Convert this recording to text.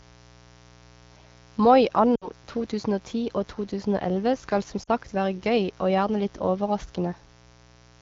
Moi anno 2010 og 2011 skal som sagt være gøy, og gjerne litt overraskende.